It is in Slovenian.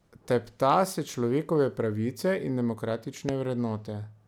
Tepta se človekove pravice in demokratične vrednote.